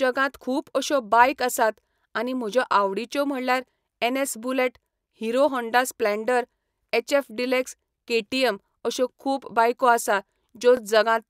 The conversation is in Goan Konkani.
जगांत खूब अश्यो बायक आसात आनी म्हज्यो आवडीच्यो म्हणल्यार NS bullet Hero Honda Splendor HF Deluxe KTM अश्यो खूब बायको आसा ज्यो जगांत